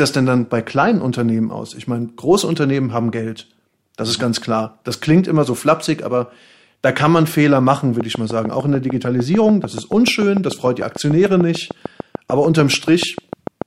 das denn dann bei kleinen Unternehmen aus? Ich meine, große Unternehmen haben Geld. Das ist ganz klar. Das klingt immer so flapsig, aber da kann man Fehler machen, würde ich mal sagen. Auch in der Digitalisierung, das ist unschön, das freut die Aktionäre nicht. Aber unterm Strich,